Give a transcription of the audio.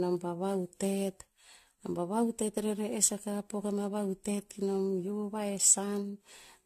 nom pa vahutet, nom pa hio vavahutet rere'es akah. Pok ama vahutet kenom hio vahesan,